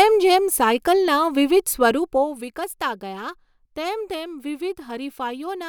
જેમ સાઇકલના વિવિધ સ્વરૂપો વિકસતા ગયા, તેમ તેમ વિવિધ હરિફાઇઓના